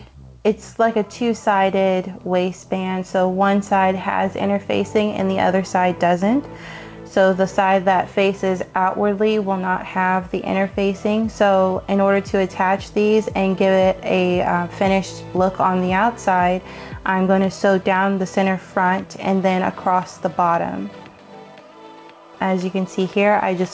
it's like a two-sided waistband so one side has interfacing and the other side doesn't so the side that faces outwardly will not have the interfacing so in order to attach these and give it a uh, finished look on the outside I'm going to sew down the center front and then across the bottom as you can see here I just